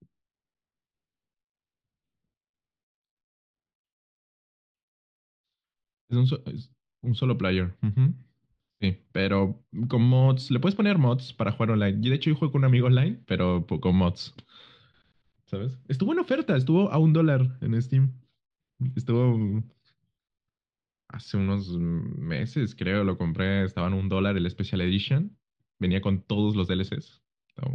Es un, so- es un solo player. Ujú. Sí, pero con mods, le puedes poner mods para jugar online. Y de hecho, yo juego con un amigo online, pero con mods, ¿sabes? Estuvo en oferta, estuvo a un dólar en Steam. Estuvo hace unos meses, creo, lo compré, estaba en un dólar el Special Edition. Venía con todos los DLCs. Estaba-